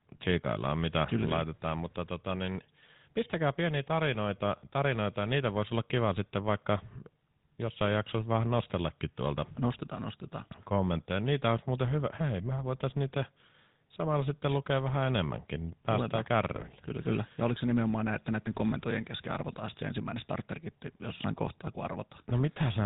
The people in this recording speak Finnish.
tsiikaillaan, mitä Kyllä. laitetaan, mutta tota, niin pistäkää pieniä tarinoita, tarinoita, niitä voisi olla kiva sitten vaikka jossain jaksossa vähän nostellakin tuolta. Nostetaan, nostetaan. Kommentteja. Niitä olisi muuten hyvä. Hei, mehän voitaisiin niitä samalla sitten lukee vähän enemmänkin, niin päästään Luetaan. kärryille. Kyllä, kyllä. Ja oliko se nimenomaan näin, että näiden kommentojen kesken arvotaan sitten se ensimmäinen starterkitti jossain kohtaa, kun arvotaan? No mitä sä